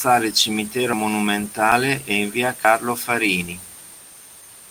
piazzale Cimitero Monumentale e in via Carlo Farini.